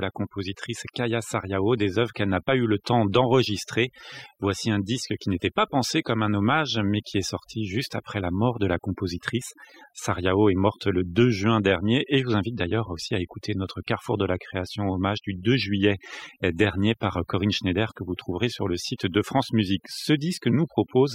la compositrice Kaya Sariao, des œuvres qu'elle n'a pas eu le temps d'enregistrer. Voici un disque qui n'était pas pensé comme un hommage, mais qui est sorti juste après la mort de la compositrice. Sariao est morte le 2 juin dernier et je vous invite d'ailleurs aussi à écouter notre Carrefour de la création hommage du 2 juillet dernier par Corinne Schneider que vous trouverez sur le site de France Musique. Ce disque nous propose